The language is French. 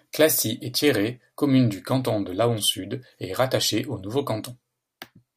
Clacy-et-Thierret, commune du canton de Laon-Sud est rattaché au nouveau canton.